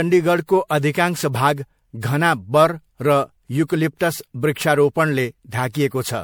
चण्डीगढको अधिकांश भाग घना बर र युकलिप्टस वृक्षारोपणले ढाकिएको छ।